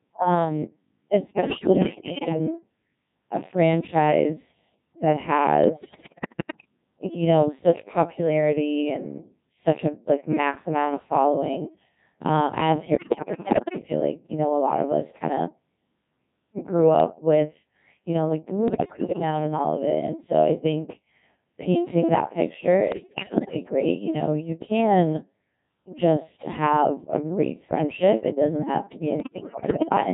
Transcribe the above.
um, especially in a franchise that has, you know, such popularity and such a like mass amount of following, uh, as Harry Potter does. I feel like, you know, a lot of us kind of grew up with, you know, like the movies coming out and all of it. And so I think painting that picture is definitely great. You know, you can just have a great friendship, it doesn't have to be anything more than that. And